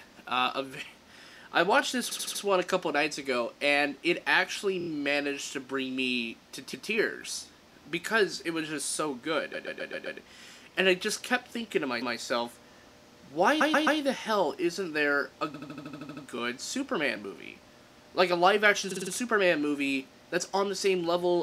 Uh, I watched this one a couple nights ago, and it actually managed to bring me to tears because it was just so good. And I just kept thinking to myself, why the hell isn't there a good Superman movie? Like a live action Superman movie that's on the same level